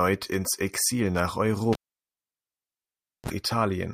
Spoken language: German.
erneut ins Exil nach Europa, Italien.